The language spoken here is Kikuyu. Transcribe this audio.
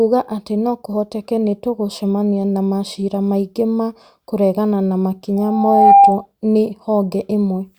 kuuga atĩ no kũhoteke nĩ tũgũcemania na maciira maingĩ ma kũregana na makinya moĩtwo nĩ honge imwe.